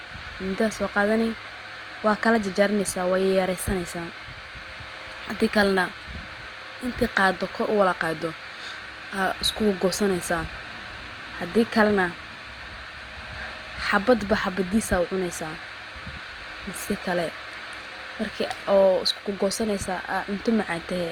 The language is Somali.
mindi aa soo qaadani waa kala jarjaraneysa waa yar yareysaneysa hadii kale na inti qaado kor uwada qaado ay isku goosaneysa hadii kale na xabadba xabadiis aa ucuneysa si kale marki oo isku goosaneysa ay ka macaantehe